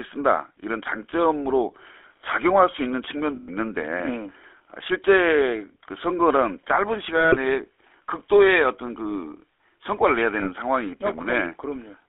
쓴다 이런 장점으로 작용할 수 있는 측면도 있는데 음. 아, 실제 그선거는 짧은 시간 내에 극도의 어떤 그 성과를 내야 되는 상황이기 아, 때문에 어, 그럼,